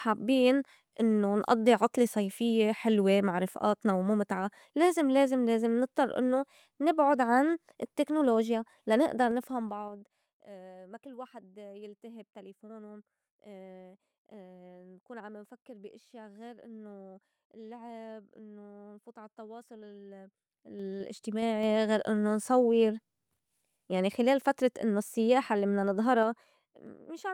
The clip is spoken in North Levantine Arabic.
حابّين إنّو نقضّي عُطلة صيفيّة حلوة مع رفئاتنا ومُمتعة لازم- لازم- لازم نضطّر إنّو نبعُد عن التكنولوجيا لا نئدر نفهم بعض. ما كل واحد يلتهي بتليفونه، نكون عم نفكّر بي أشيا غير إنّو اللّعب إنّو نفوت على التّواصل ال- الاجتماعي غير إنّو نصوّر. يعني خِلال فترة إنو السياحة الّي بدنا نضهرا مشان